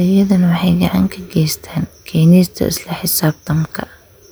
Adeegyadani waxay gacan ka geystaan ??keenista isla xisaabtanka.